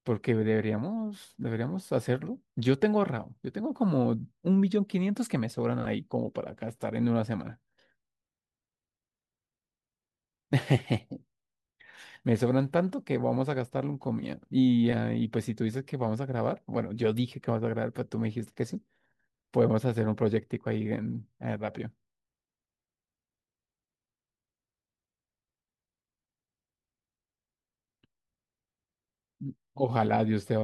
Porque deberíamos, deberíamos hacerlo. Yo tengo ahorrado. Yo tengo como un millón quinientos que me sobran ahí como para gastar en una semana. Me sobran tanto que vamos a gastarlo en comida. Y, ah, y pues si tú dices que vamos a grabar, bueno, yo dije que vamos a grabar, pero tú me dijiste que sí. Podemos hacer un proyectico ahí en, eh, rápido. Ojalá Dios te